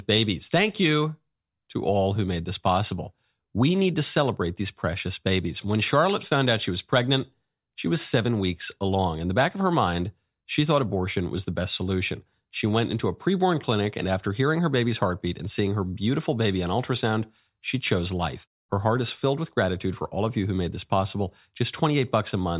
babies. Thank you to all who made this possible. We need to celebrate these precious babies. When Charlotte found out she was pregnant, she was seven weeks along. In the back of her mind, she thought abortion was the best solution. She went into a preborn clinic, and after hearing her baby's heartbeat and seeing her beautiful baby on ultrasound, she chose life. Her heart is filled with gratitude for all of you who made this possible. Just 28 bucks a month